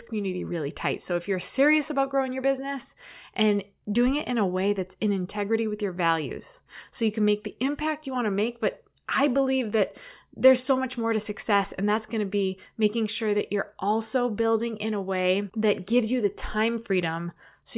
community really tight. So if you're serious about growing your business and doing it in a way that's in integrity with your values, so you can make the impact you want to make, but I believe that there's so much more to success and that's going to be making sure that you're also building in a way that gives you the time freedom so